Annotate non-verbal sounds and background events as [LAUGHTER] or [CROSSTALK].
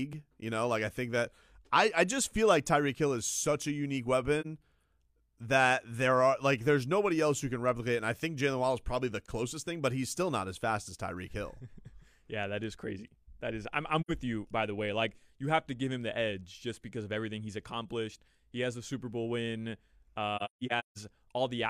You know, like I think that I, I just feel like Tyreek Hill is such a unique weapon that there are like there's nobody else who can replicate. And I think Jalen Waddle is probably the closest thing, but he's still not as fast as Tyreek Hill. [LAUGHS] yeah, that is crazy. That is, I'm I'm with you. By the way, like you have to give him the edge just because of everything he's accomplished. He has a Super Bowl win. Uh, he has all the